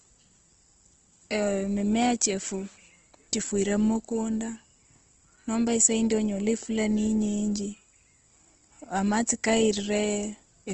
ee mimea chiefu chifwire mumukunda nomba isaa yindi onyole ifula niinyinji amatsi kayirire